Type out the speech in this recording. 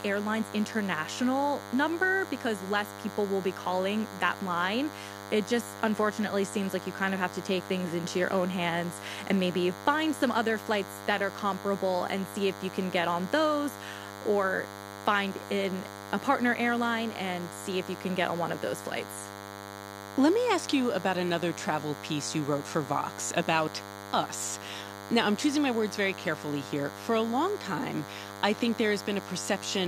airline's international number, because less people will be calling that line. It just unfortunately seems like you kind of have to take things into your own hands and maybe find some other flights that are comparable and see if you can get on those or find in a partner airline and see if you can get on one of those flights. Let me ask you about another travel piece you wrote for Vox about us. Now, I'm choosing my words very carefully here. For a long time, I think there has been a perception